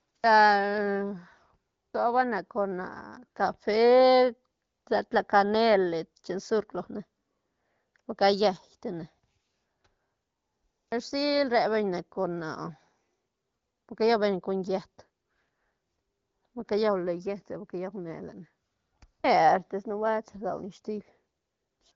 tobane con café rsela tla canele chen zurc lone ba cayei tine rsil re beñne con a ba ca llau beñne con yët ba ca llaula ne lane mertis nubuelt si rdaune hiistil